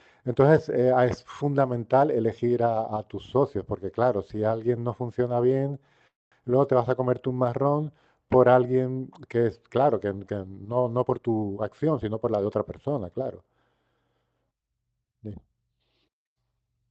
entonces eh, es fundamental elegir a, a, tus socios, porque claro, si alguien no funciona bien, luego te vas a comerte un marrón por alguien que es, claro, que, que no, no por tu acción, sino por la de otra persona, claro. Sí.